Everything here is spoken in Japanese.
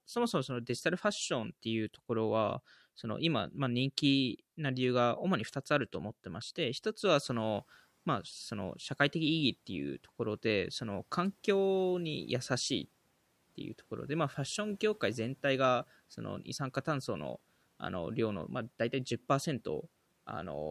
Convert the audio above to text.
そもそもそのデジタルファッションっていうところはその今、まあ、人気な理由が主に2つあると思ってまして1つはそのまあ、その社会的意義っていうところでその環境に優しいっていうところで、まあ、ファッション業界全体がその二酸化炭素のあの量の、まあ、大体10%あ